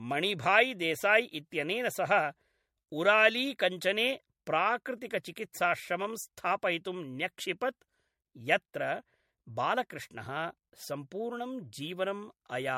मणिभाईदेसाई इत्यनेन सह उरालीकञ्चने प्राकृतिकचिकित्साश्रमं स्थापयितुं न्यक्षिपत् यत्र बालकृष्णः सम्पूर्णं जीवनम्